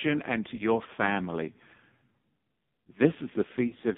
and to your family. This is the feast of